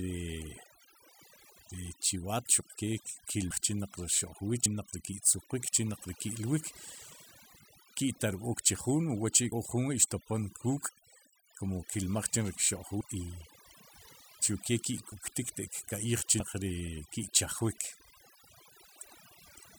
ri chib'aat xuq ke kilmaj chinaq ri ki'tzuqwik chinaq ri ki'lwik ki'tarb'ook chu juun mu wa'chi'k'o juun wi' xtopom k'uuk' kum kilmaj chin ri kxo'jwil i xuq kee ki'ku'ktik te'kka'yij chinaq ki chejwik.